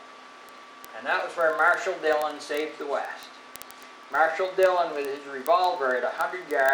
And that was where Marshal Dillon saved the West. Marshal Dillon with his revolver at 100 yards